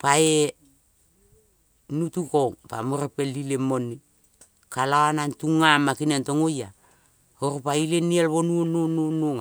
pae mutukong pamo repel ilengmongnea kalo nangtungama kenion tongoea oropa ileng nielmo nuong nuong nuonges.